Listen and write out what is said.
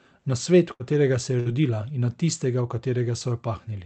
Na svet, v katerega se je rodila, in na tistega, v katerega so jo pahnili.